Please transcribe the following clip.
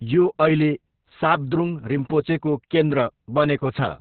यो अहिले साब्द्रुङ रिम्पोचेको केन्द्र बनेको छ।